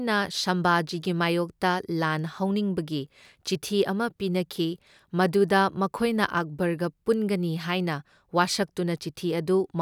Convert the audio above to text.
ꯁꯝꯚꯥꯖꯤꯒꯤ ꯃꯥꯢꯌꯣꯛꯇ ꯂꯥꯟ ꯍꯧꯅꯤꯡꯕꯒꯤ ꯆꯤꯊꯤ ꯑꯃ ꯄꯤꯅꯈꯤ ꯃꯗꯨꯗ ꯃꯈꯣꯢꯅ ꯑꯛꯕꯔꯒ ꯄꯨꯟꯒꯅꯤ ꯍꯥꯢꯅ ꯋꯥꯁꯛꯇꯨꯅ ꯆꯤꯊꯤ ꯑꯗꯨ